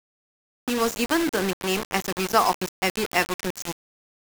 he was given the nickname as a result of his avid advocacy